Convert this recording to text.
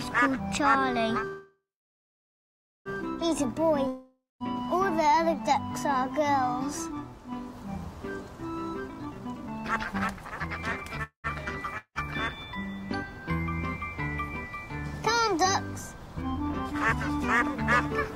called Charlie. He's a boy. All the other ducks are girls. and ducks. Come